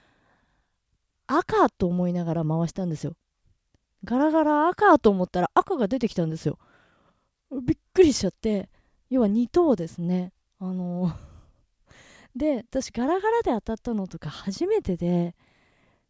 赤と思いながら回したんですよガラガラ赤と思ったら赤が出てきたんですよ。びっくりしちゃって、要は2等ですね。あのー で、私ガラガラで当たったのとか初めてで、